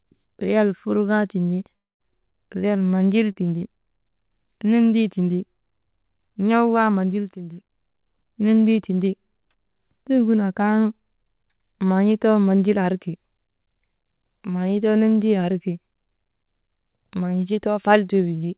riyal furkay tindi, riyal manjil tindi, n̰endi tindi, n̰awuu kaa manjil tindi, n̰endii tindi, suugin akaanu. Maan̰ii too manjil arki maan̰ii too n̰endii arki, maan̰isii too faltuu windi,